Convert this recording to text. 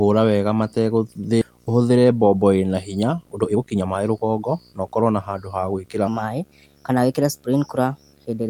wega mategũthĩnia ũhũthĩre bobo ĩna hinya ũndũ ĩgũkinyia maĩ rũgongo na ũkorwo na handũ ha gwĩkĩra maĩ kana wĩkĩre sprinkler, hĩndĩ